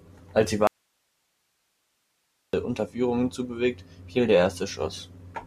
Als die Unterführung zubewegte, fiel der erste Schuss.